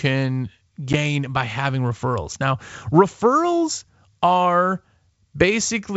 can gain by having referrals. Now, referrals are basically